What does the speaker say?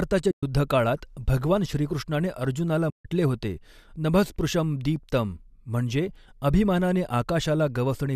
युद्धकाळात भगवान श्रीकृष्णाने अर्जुनाला म्हटले होते नभः स्पृशं दीप्तम् म्हणजे अभिमानाने आकाशाला गवसणी